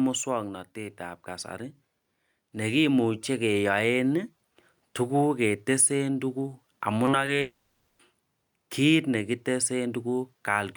muswoknotete ab kasari negimuche yoen tuguuk ketesen tuguk amuun ogere kiit negitesen tuguk,